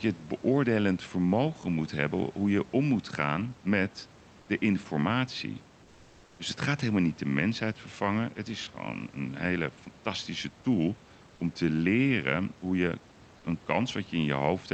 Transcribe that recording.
je het beoordelend vermogen moet hebben hoe je om moet gaan met de informatie. Dus het gaat helemaal niet de mensheid vervangen. Het is gewoon een hele fantastische tool om te leren hoe je een kans wat je in je hoofd